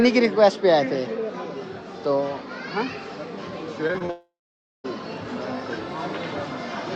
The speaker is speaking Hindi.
इन्हीं की रिक्वेस्ट पे आए थे तो हाँ कीजिए